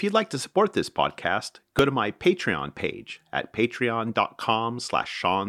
you'd like to support this podcast, go to my Patreon page at patreon.com slash Sean's